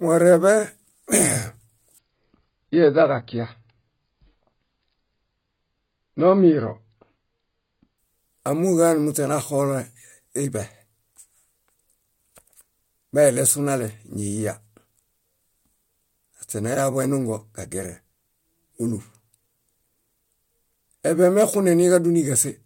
Moreḃe, ieźaġakia. Nomiro, ámooġoġaun muśe naxolo iḃe. Meilesunale, ñiyya. Aśe nayaḃu enungo, kagere, óluṗ. Eḃe mexuneniġadu níġase.